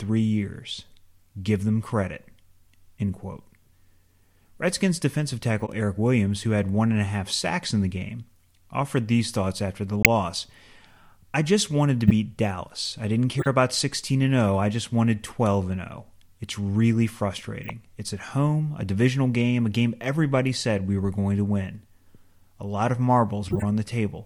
three years. Give them credit, end quote. Redskins defensive tackle Eric Williams, who had one and a half sacks in the game, offered these thoughts after the loss. I just wanted to beat Dallas. I didn't care about 16 and 0. I just wanted 12 and 0. It's really frustrating. It's at home, a divisional game, a game everybody said we were going to win. A lot of marbles were on the table